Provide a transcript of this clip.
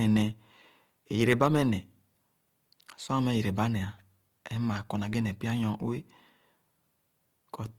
neh nẽẽ. E yereba meh neh. Sor ãmeh yereba neh, ẽẽ mãã kɔrna ghe neh pya nyor-ne kɔr